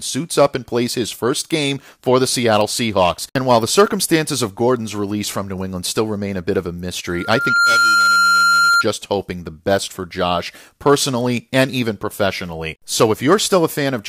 suits up and plays his first game for the Seattle Seahawks. And while the circumstances of Gordon's release from New England still remain a bit of a mystery, I think everyone in New England is just hoping the best for Josh personally and even professionally. So if you're still a fan of